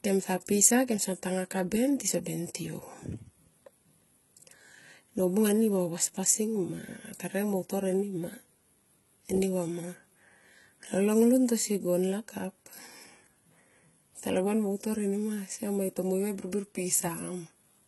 Kemsa pisa kemsa pu tangu kaben tiso bentio. Nobung ani va, pas pasing ma yo ta rireng mo utor enima. Neva ma, lolong lon tosi go nlakap talobanmo utor enima siama e tomoive birbir pisam.